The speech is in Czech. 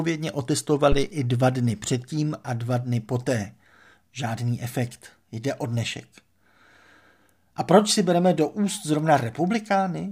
otestovali i dva dny předtím a dva dny poté. Žádný efekt. Jde o dnešek. A proč si bereme do úst zrovna republikány?